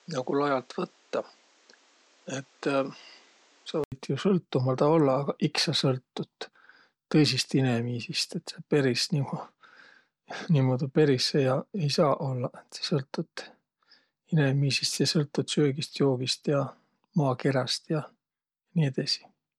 No ku lajalt võttaq. Et sa võit jo sõltumalda ollaq, aga iks sa sõltut tõisist inemiisist. Et sa peris niimo- niimuudu peris ei saaq ollaq, et sa sõltut inemiisist ja sõltut söögist-joogist ja maakeräst ja nii edesi.